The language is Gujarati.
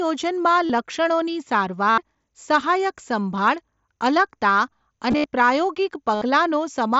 સમાયોજનમાં લક્ષણોની સારવાર, સહાયક સંભાળ, અલગતા અને પ્રાયોગિક પગલાંનો